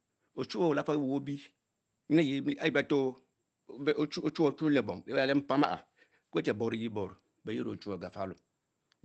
odneve owe lafal weobi nimeyen ancfor connue acula lebom yah lemipon aha, kie be che borieye bovo teme ochuwe agafalo,